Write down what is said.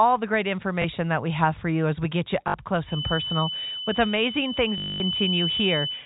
all the great information that we have for you as we get you up close and personal with amazing things continue here